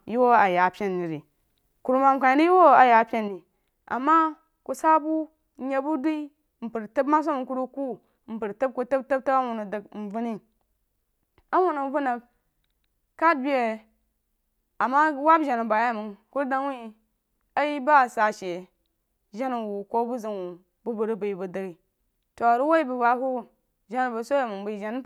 ye wu a ya pení rí kurumam ye rig ye wua ya pane ri ama ku sa bu myek bu duí məng tam ma sam məng ku zu ku mpər tam ku tan awunu bən ri awunu bən rig kad bei ama wab jana ba yi bəng ku rig dang wuh ah bah a sah shi jana wuh ku bu zeun wuh bu bəng rig bəi bəng dəng to rig wuh bu ba wab jana bəng so a wuh məng bəi jana